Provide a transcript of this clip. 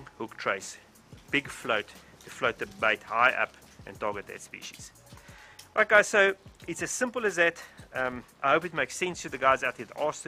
hook trace, big float to float the bait high up and target that species. Right guys, so it's as simple as that. Um, I hope it makes sense to the guys out there that asked the